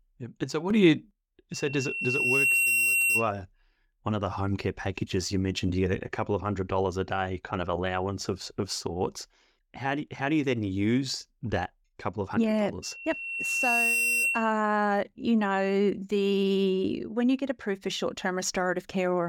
Yeah. And so, what do you so does it does it work similar to a uh, one of the home care packages you mentioned? You get a couple of hundred dollars a day kind of allowance of of sorts. How do you, how do you then use that couple of hundred yeah. dollars. Yep. So, uh, you know, the when you get approved for short-term restorative care or